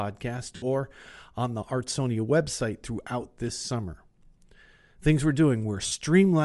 podcast or on the Artsonia website throughout this summer things we're doing. We're streamlining